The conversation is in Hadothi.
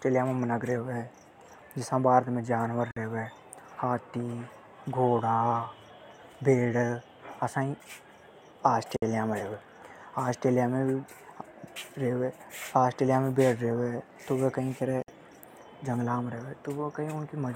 ऑस्ट्रेलिया में भी मनक रेवे। जसा भारत में जानवर हाथी, शेर, चीता उसा ही ऑस्ट्रेलिया में कंगारू पायो जावे। शेर भी पायो जावे। ऑस्ट्रेलिया